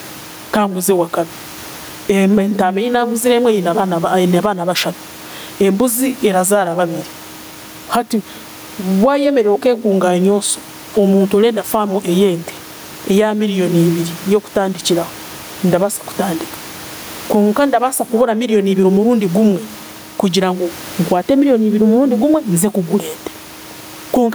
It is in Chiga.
Kanguze wakame, eme- entaama ei naaguzire emwe eine, eine abaana bashatu, embuzi erazaara babiri, hati waayemerera okeekungaanya oso, omuntu orenda faamu ey'ente eya miriyoni ibiri y'okutandikiraho, ndabaasa kutandika. Konka ndabaasa kubura miriyoni ibiri omurundi gumwe kugira ngu nkwate miriyoni ibiri murundi gumwe, nzekugura ente, konka